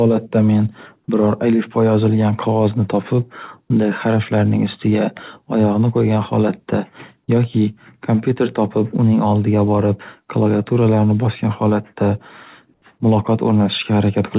holatda men biror alifbo yozilgan qog’ozni topib, undagi harflarning ustiga oyog’ni qo’ygan holatda yoki komputer topib, uning oldiga borib klaviaturalarni bosgan holatda muloqot o’rnatishga harakat